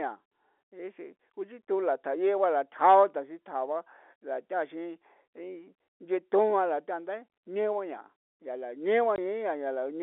yaa ese kuchito tayegua la ba sitjaa ba latha tjao taxi nchetu'an negua yaa yaa lanegua yaa